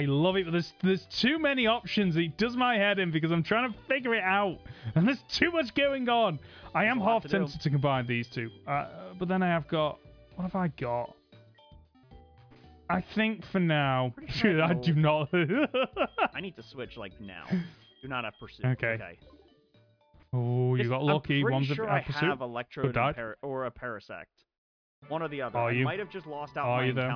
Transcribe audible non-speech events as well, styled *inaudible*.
I love it, but there's there's too many options. It does my head in because I'm trying to figure it out, and there's too much going on. I there's am half to tempted do. to combine these two, uh, but then I have got. What have I got? I think for now. I, do not. *laughs* I need to switch like now. Do not have pursuit. Okay. okay. Oh, you got lucky. I'm One's sure a, a I pursuit. have electrode or a parasect. One or the other. Are I you? might have just lost out Are my encounter,